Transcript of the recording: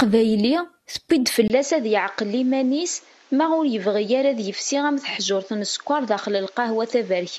Aqbayli, tuwi-d fell-as ad yeɛqel iman-is ma ur yebɣi ara ad yefsi am teḥjurt n ssekker daxel lqahwa taberkant.